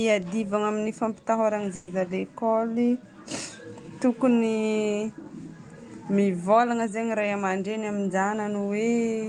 iadivagna amin'ny fampitahoragna ny zaza à l'écoly: tokony mivolagna zegny ray aman-dreny amin-janany hoe